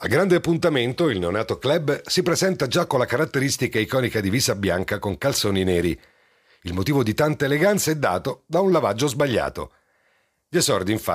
A grande appuntamento il neonato club si presenta già con la caratteristica iconica divisa bianca con calzoni neri. Il motivo di tanta eleganza è dato da un lavaggio sbagliato. Gli esordi infatti